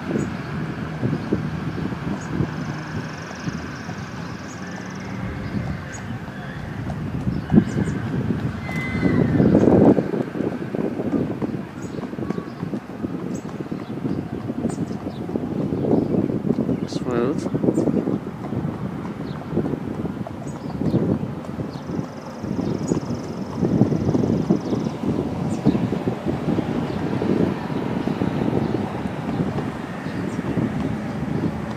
move.